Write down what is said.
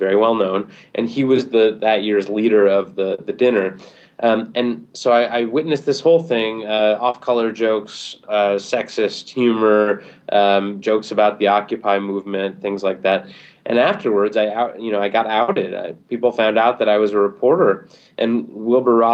very well known, and he was the that year's leader of the the dinner. Um, and so I, I, witnessed this whole thing uh, off color jokes, uh, sexist humor, um, jokes about the Occupy movement, things like that. And afterwards, I out, you know I got outed. I, people found out that I was a reporter, and Wilbur Ross